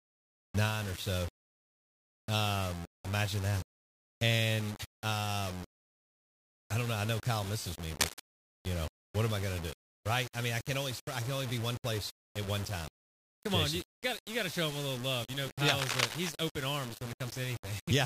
or so. Um, imagine that. And um, I don't know. I know Kyle misses me, but you know what am I going to do? Right? I mean, I can only I can only be one place at one time. Come on, you got you got to show him a little love. You know, Kyle yeah. is a, he's open arms when it comes to anything. yeah.